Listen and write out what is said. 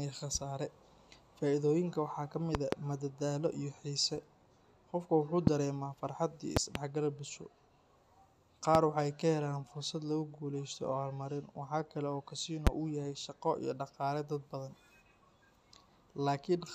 iyo khasaare. Faa’iidooyinka waxaa ka mid ah madadaalo iyo xiise. Qofka wuxuu dareemaa farxad iyo isdhexgal bulsho. Qaar waxay ka helaan fursado lagu guuleysto abaalmarin. Waxa kale oo casino u yahay shaqo iyo dhaqaale dad badan. Laakiin